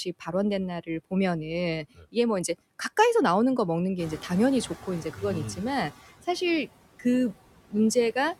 발원됐나를 보면은 네. 이게 뭐 이제 가까이서 나오는 거 먹는 게 이제 당연히 좋고 이제 그건 음. 있지만 사실 그 문제가